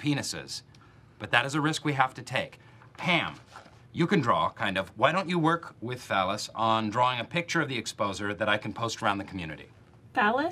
penises? But that is a risk we have to take. Pam, you can draw, kind of. Why don't you work with Phallus on drawing a picture of the exposer that I can post around the community? Phallus?